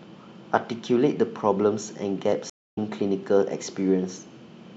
articulate the problems and gaps in clinical experience